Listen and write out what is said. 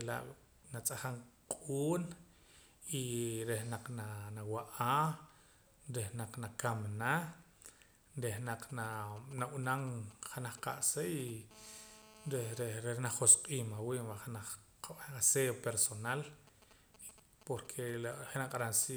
je'laa' natz'ajam q'uun y reh naq nawa'a reh naq nakamana reh naq naa nab'anam janaj qa'sa y reh reh najos'qiib' awiib' reh janaj qa'b'eh aseo personal porque la je' naniq'aram sii